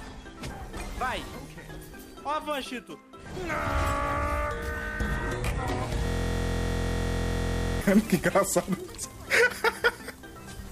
Vai! Ó a van, Chito! Não! chegando, que engraçado.